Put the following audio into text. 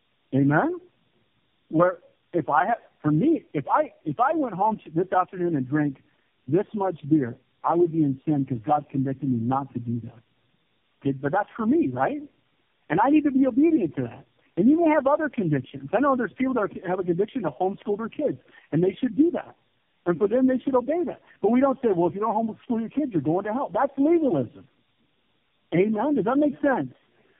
Amen? Where if I have for me, if I if I went home this afternoon and drank this much beer, I would be in sin because God's convicted me not to do that. Okay, but that's for me, right? And I need to be obedient to that. And you may have other convictions. I know there's people that are, have a conviction to homeschool their kids, and they should do that. And for them, they should obey that. But we don't say, well, if you don't homeschool your kids, you're going to hell. That's legalism. Amen? Does that make sense?